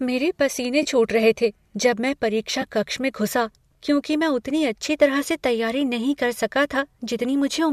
मेरे पसीने छूट रहे थे जब मैं परीक्षा कक्ष में घुसा क्योंकि मैं उतनी अच्छी तरह से तैयारी नहीं कर सका था जितनी मुझे